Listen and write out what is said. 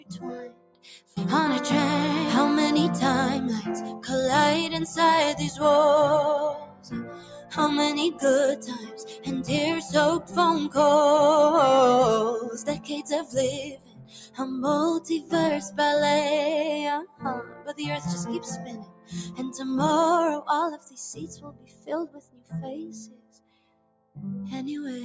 inside these walls How many good times and tear-soaked phone calls Decades of living, a multiverse ballet uh -huh. But the earth just keeps spinning And tomorrow all of these seats will be filled with new faces Anyway